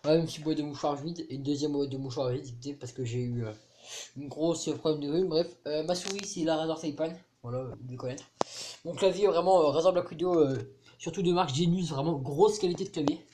un une petite boîte de mouchoirs vide, et une deuxième boîte de mouchoirs vide, parce que j'ai eu une grosse problème de rue, bref. ma souris, c'est la Razor Taipan. voilà, vous devez connaître. Mon clavier, vraiment, Razor Black Widow surtout de marque Genius, vraiment grosse qualité de clavier.